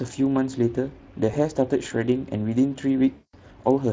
A few months later the hair started shedding and within three weeks all her